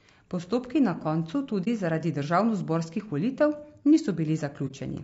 Postopki na koncu, tudi zaradi državnozborskih volitev, niso bili zaključeni.